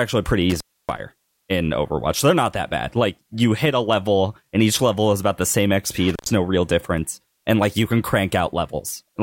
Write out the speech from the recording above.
actually pretty acquire in Overwatch. They're not that bad. Like you hit a level and each level is about the same XP. no real difference. And like you can crank out levels,